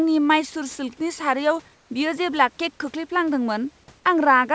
आंनि माइसुर सिल्कनि सारियाव बियो जेब्ला केक खोख्लैफ्लांदोंमोन आं रागा